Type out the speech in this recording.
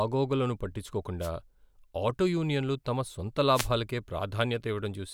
బాగోగులను పట్టించుకోకుండా ఆటో యూనియన్లు తమ సొంత లాభాలకే ప్రాధాన్యత ఇవ్వడం చూసి